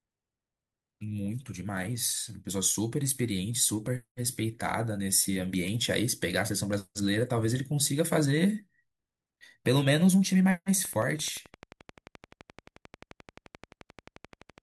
muito demais. Uma pessoa super experiente, super respeitada nesse ambiente aí. Se pegar a seleção brasileira, talvez ele consiga fazer pelo menos um time mais forte.